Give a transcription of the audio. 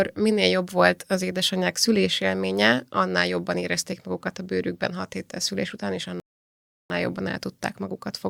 minél jobb volt az édesanyák szülésélménye, annál jobban érezték magukat a bőrükben hat héttel szülés után, és annál jobban el tudták magukat